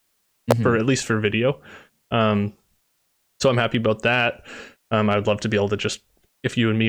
mm-hmm. for at least for video. Um, so I'm happy about that. Um, I would love to be able to just if you and me